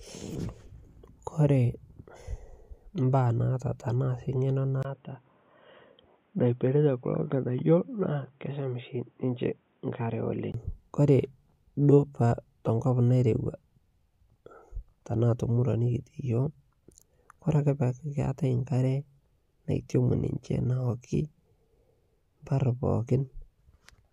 kore mbaa naata tanaa sii ngenoo naata naipiritaa kuloo nghanayo naa kesham shi ninshee nkaree oleng. Kore duo tonkop nairewaa tanaa te nkop nikitii yooh kore akee peaku keatai nkaree naitemuu ninjee nowokii mpar pookin